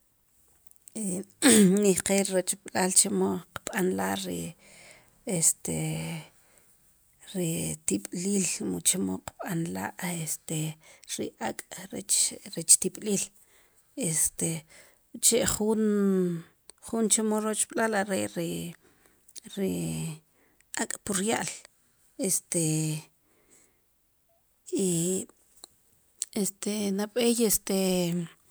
nejel rochb'laal chemo qb'anla' ri este ri tib'lil mu chemo qb'anla' este ri ak' rech tib'lil este uche' ejuun jun chemo rochb'lal are ri ri ak' prya'l este i este nab'ey este